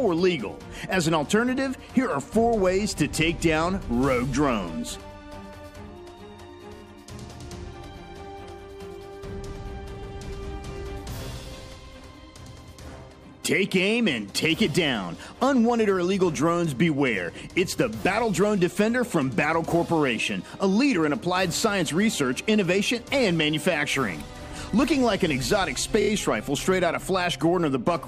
or legal. As an alternative, here are four ways to take down rogue drones. Take aim and take it down. Unwanted or illegal drones, beware. It's the Battelle Drone Defender from Battelle Corporation, a leader in applied science research, innovation, and manufacturing. Looking like an exotic space rifle straight out of Flash Gordon or the Buck